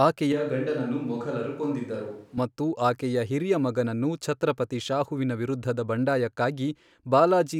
ಆಕೆಯ ಗಂಡನನ್ನು ಮೊಘಲರು ಕೊಂದಿದ್ದರು, ಮತ್ತು ಆಕೆಯ ಹಿರಿಯ ಮಗನನ್ನು ಛತ್ರಪತಿ ಶಾಹುವಿನ ವಿರುದ್ಧದ ಬಂಡಾಯಕ್ಕಾಗಿ ಬಾಲಾಜಿ